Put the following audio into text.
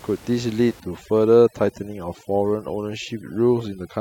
could this lead to further tightening of foreign ownership rules in the